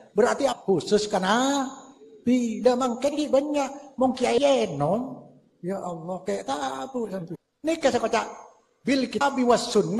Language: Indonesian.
Berarti apa? Khusus karena ha? bi da mangkeng banyak mung kiai yenon. Ya Allah, kayak tahu sampean. Nikah sekocak bil kitabi was sunnah